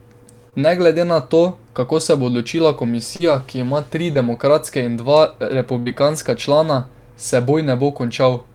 Ne glede na to, kako se bo odločila komisija, ki ima tri demokratske in dva republikanska člana, se boj ne bo končal.